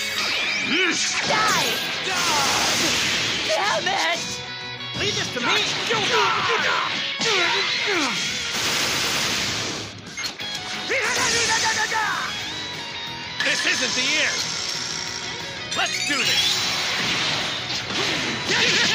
Damn it! Leave this to me! This isn't the end. Let's do this.